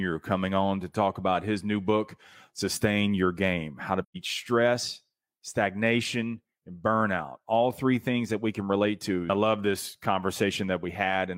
coming on to talk about his new book, Sustain Your Game How to Beat Stress, Stagnation, and Burnout. All three things that we can relate to. I love this conversation that we had, and